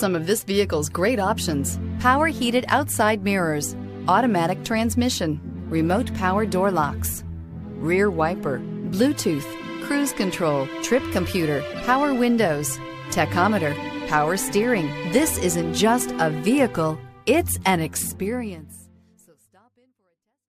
some of this vehicle's great options. Power heated outside mirrors, automatic transmission, remote power door locks, rear wiper, Bluetooth, cruise control, trip computer, power windows, tachometer, power steering. This isn't just a vehicle, it's an experience. So stop in for a test